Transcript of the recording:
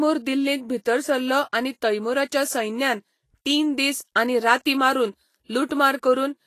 दिल्लींत भितर सरलो आनी तैमूराच्या सैन्यान तीन दीस आनी राती मारून लुटमार करून